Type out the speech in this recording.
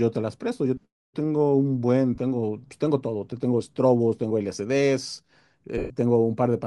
yo te las presto. Yo tengo un buen, tengo, pues, tengo todo. Te- Tengo estrobos, tengo LCDs, eh, tengo un par de